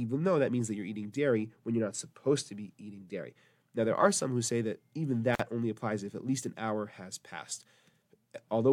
even though that means that you're eating dairy when you're not supposed to be eating dairy. Now, there are some who say that even that only applies if at least an hour has passed although